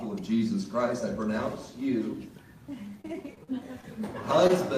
of Jesus Christ, I pronounce you husband